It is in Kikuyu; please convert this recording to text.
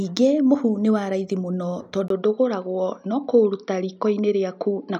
Ningĩ mũhu nĩ waraithi mũno tondũ ndũgũragwo no kũũruta riko-inĩ rĩaku na